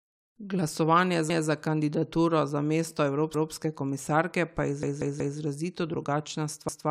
Glasovanje za kandidaturo za mesto evropske komisarke pa je izrazito drugačna